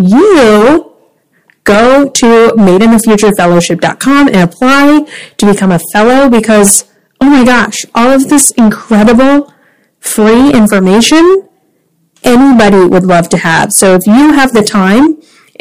you, go to madeinthefuturefellowship.com and apply to become a fellow because oh my gosh, all of this incredible free information anybody would love to have. So if you have the time